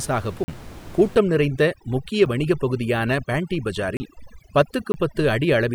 சாஹபும் கூட்டம் நிறைந்த முக்கிய வணிகப் பகுதியான பேண்டி பஜாரில் பத்துக்குப் பத்து அடி